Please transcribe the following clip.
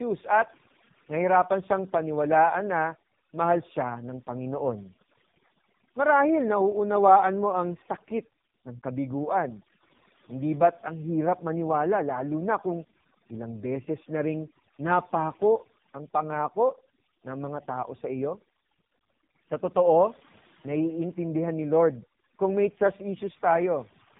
at nahirapan siyang paniwalaan na mahal siya ng Panginoon. Marahil nauunawaan mo ang sakit ng kabiguan. Hindi ba't ang hirap maniwala lalo na kung ilang beses na ring napako ang pangako ng mga tao sa iyo? Sa totoo, naiintindihan ni Lord kung may trust issues tayo.